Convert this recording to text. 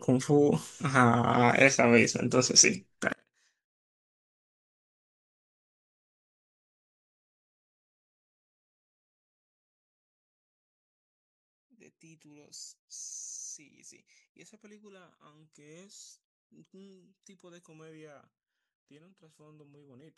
Kung Fu. Ajá, esa misma, entonces sí. ta- De títulos, sí, sí. Y esa película, aunque es un tipo de comedia, tiene un trasfondo muy bonito,